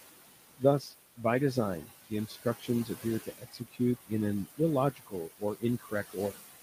Thus, by design, the instructions appear to execute in an illogical or incorrect order.